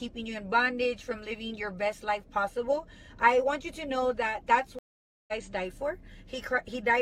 keeping you in bondage from living your best life possible, I want you to know that that's Christ died for. He, he died